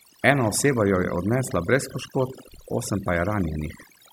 Ena oseba jo je odnesla brez poškodb, osem pa je ranjenih.